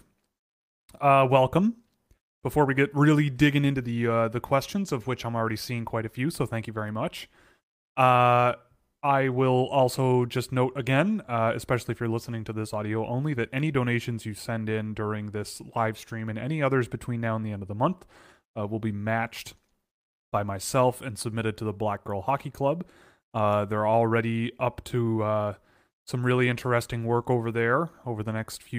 Uh, welcome. Before we get really digging into the uh, the questions, of which I'm already seeing quite a few, so thank you very much. Uh, I will also just note again, uh, especially if you're listening to this audio only, that any donations you send in during this live stream and any others between now and the end of the month uh, will be matched by myself and submitted to the Black Girl Hockey Club. Uh, they're already up to uh, some really interesting work over there over the next few